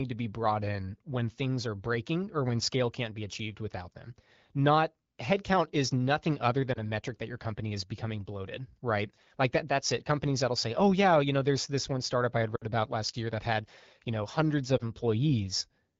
to be brought in when things are breaking or when scale can't be achieved without them. Not headcount is nothing other than a metric that your company is becoming bloated, right? Like that that's it. Companies that'll say, "Oh yeah, you know, there's this one startup I had about last year that had, you know, hundreds of employees,